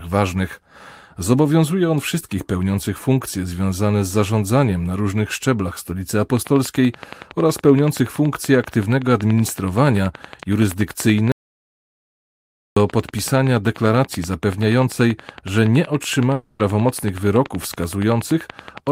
ważnych. Zobowiązuje on wszystkich pełniących funkcje związane z zarządzaniem na różnych szczeblach stolicy apostolskiej oraz pełniących funkcje aktywnego administrowania jurysdykcyjne do podpisania deklaracji zapewniającej, że nie otrzymali prawomocnych wyroków wskazujących oraz